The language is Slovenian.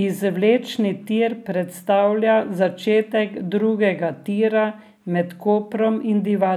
Izvlečni tir predstavlja začetek drugega tira med Koprom in